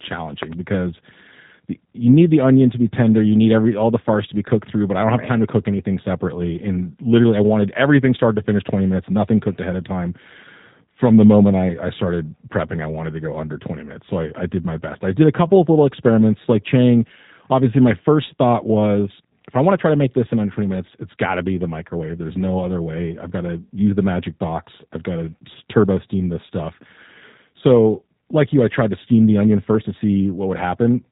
challenging because the, you need the onion to be tender. You need every all the farce to be cooked through. But I don't have right. time to cook anything separately. And literally, I wanted everything start to finish twenty minutes. Nothing cooked ahead of time. From the moment I, I started prepping, I wanted to go under twenty minutes. So I, I did my best. I did a couple of little experiments, like Chang. Obviously, my first thought was if I want to try to make this in under 20 minutes, it's got to be the microwave. There's no other way. I've got to use the magic box. I've got to turbo steam this stuff. So, like you, I tried to steam the onion first to see what would happen